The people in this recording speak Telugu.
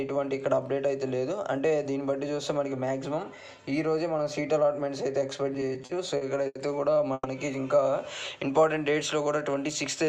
ఎటువంటి ఇక్కడ అప్డేట్ అయితే లేదు అంటే దీన్ని బట్టి చూస్తే మనకి మ్యాక్సిమం ఈ రోజే మనం సీట్ అలాట్మెంట్స్ అయితే ఎక్స్పెక్ట్ చేయొచ్చు సో ఇక్కడైతే కూడా మనకి ఇంకా ఇంపార్టెంట్ డేట్స్లో కూడా ట్వంటీ సిక్స్త్